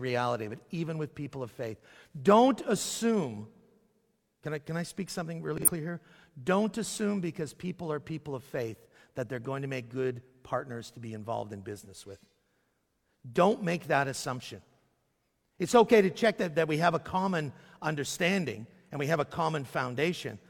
reality of it, even with people of faith. Don't assume can I, can I speak something really clear here? Don't assume because people are people of faith that they're going to make good partners to be involved in business with. Don't make that assumption. It's okay to check that, that we have a common understanding and we have a common foundation,